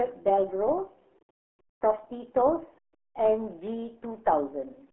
ComfortDelGro Tostitos and G two thousand